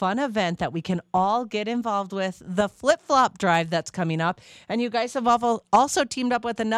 fun event that we can all get involved with the flip flop drive that's coming up. And you guys have also teamed up with another